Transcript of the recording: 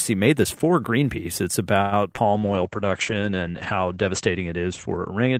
agency made this for Greenpeace. It's about palm oil production and how devastating it is for orangutans